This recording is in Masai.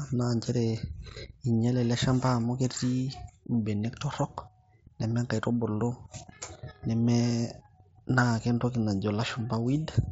naa inchere inyiale ele shamba amu ketii imbenek torrok neme nkaitubulu neme naa kentoki najo ilashumpa weed